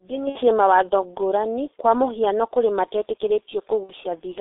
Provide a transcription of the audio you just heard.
Ndini ci mawatho ngũrani kwa mũhiano kũrĩ matetĩkĩrĩtio kũgucia